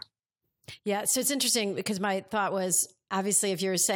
Yeah, so it's interesting because my thought was obviously, if you're